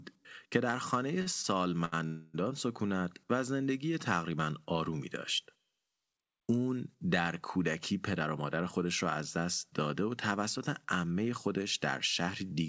که در خانه سالمندان سکونت و زندگی تقریبا آرومی داشت. اون در کودکی پدر و مادر خودش را از دست داده و توسط عمه خودش در شهر دیگه